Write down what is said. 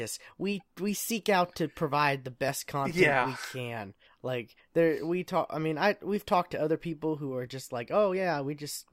We we seek out to provide the best content yeah. we can. Like there, we talk. I mean, I we've talked to other people who are just like, oh yeah, we just